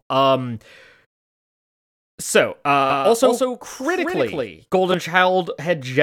Um, so, uh, also critically, Golden Child had